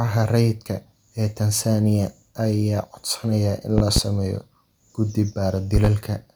rayidka ah ee Tansaaniya ayaa codsanaya in la sameeyo guddi baara dilalka